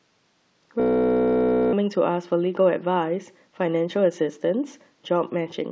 coming to us for legal advice financial assistance job matching